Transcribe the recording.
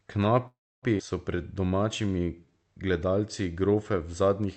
Knapi so pred domačimi gledalci grofe v zadnjih